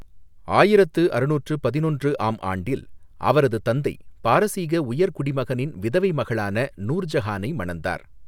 ஆயிரத்து அறுநூற்று பதினொன்று ஆம் ஆண்டில் அவரது தந்தை பாரசீக உயர்குடிமகனின் விதவை மகளான நூர் ஜஹானை மணந்தார்.